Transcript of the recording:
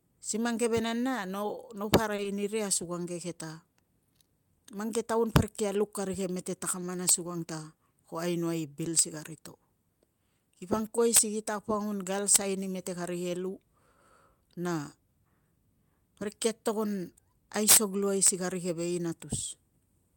Si mang keve nana nopo arai niria asukange ta mang ke taun parik kia luk kari ke mete takaman asukang ta ko ainoai i bil si kari to, kipa angkuai si ki tapangun galsai mete kari ke lu na parik kia togon aisog luai si kari ke inatus.